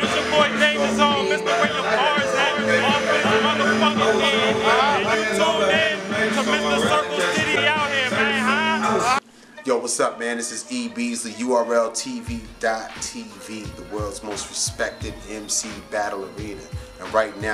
this your boy Davis on Mr. Where Your Bars At. Off with his motherfucking head. And you tuned in to Mr. Circle City out here, man. Huh? Yo, what's up, man? This is E. Beasley, URL TV.TV, the world's most respected MC battle arena. And right now,